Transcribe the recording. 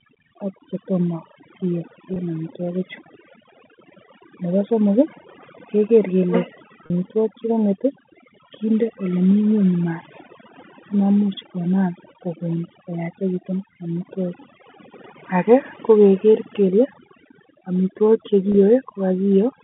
ak chetomo kiyoo en amitwogichu. Nebo somok I,igeer kele amitwogiik che konget I,kinder olemi ngwony maat simamuch konaam koyaachekitun amitwoogiik. Age ko kegeer kele amitwogik chekiyoe kokakiyoo